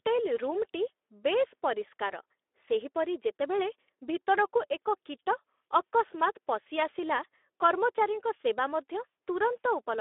hotel ରୁମ୍‌ଟି ବେଶ୍ ପରିଷ୍କାର, ସେହିପରି ଯେତେବେଳେ ଭିତରକୁ ଏକ କୀଟ ଅକସ୍ମାତ୍ ପଶିଆସିଲା, କର୍ମଚାରୀଙ୍କ ସେବା ମଧ୍ୟ ତୁରନ୍ତ